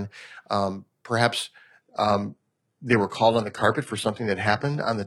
Um, perhaps um, they were called on the carpet for something that happened on the